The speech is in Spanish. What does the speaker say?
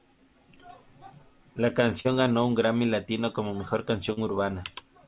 La canción ganó un Grammy Latino como "Mejor Canción Urbana".